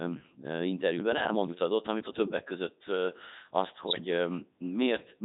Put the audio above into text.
interjút adott, amiben elmondta többek között azt, hogy miért,